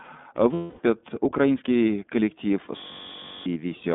Выступят украинский коллектив и «Веселка»,